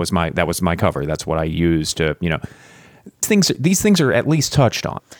was my that was my cover that's what I used to you know things these things are at least touched on